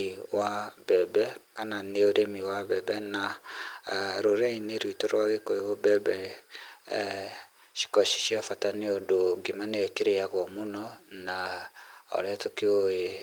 wa mbembe kana nĩ ũrĩmi wa mbembe na ah, rũrĩrĩinĩ ruitũ rwa gĩkũyu mbembe ciko ciĩ cia bata nĩũndũ ngima nĩyo ĩkĩrĩagwo mũno na o ũrĩa tũkĩũĩ